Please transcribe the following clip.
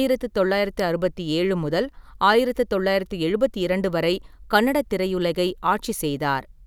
ஆயிரத்து தொள்ளாயிரத்து அறுபத்தேழு முதல் ஆயிரத்து தொள்ளாயிரத்து எழுபத்திரண்டு வரை கன்னட திரையுலகை ஆட்சி செய்தார்.